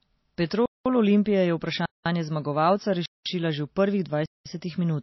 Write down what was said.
Petrol Olimpije je vprašanje zmagovalca rešila že v prvih dvajsetih